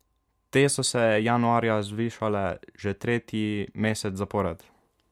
Te so se januarja zvišale že tretji mesec zapored.